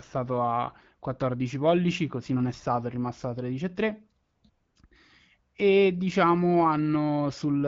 passato a 14 pollici, così non è stato, è rimasto da 13,3 e diciamo hanno